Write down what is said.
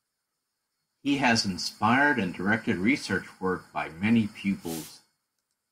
He has inspired and directed research work by many pupils.